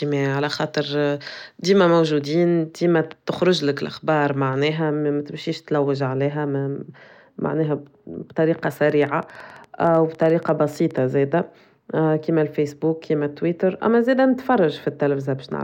على خاطر ديما موجودين ديما بتخرجلك الأخبار معناها ما تبشيش تلوج عليها معناها بطريقة سريعة وبطريقة بسيطة زيادة كيما الفيسبوك كيما التويتر أما زيادة نتفرج في التلفيزا باش